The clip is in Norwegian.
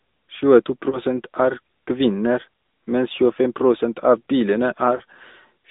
22 prosent er kvinner, mens 25 prosent av bilene er